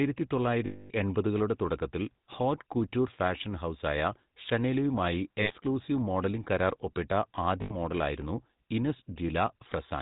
ആയിരത്തി തൊള്ളായിരത്തി എണ്പതുകളുടെ തുടക്കത്തിൽ, ഹോറ്റ് കൂറ്റുർ ഫാഷൻ ഹൗസായ ഷനെലുമായി എക്സ്ക്ലൂസീവ് മോഡലിംഗ് കരാർ ഒപ്പിട്ട ആദ്യ മോഡലായിരുന്നു ഇനെസ് ഡി ലാ ഫ്രെസാഞ്ച്.